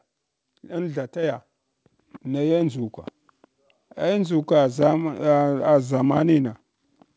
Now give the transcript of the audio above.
antha taya naye ndʒuka eh nduka zamaninah aʒzamani na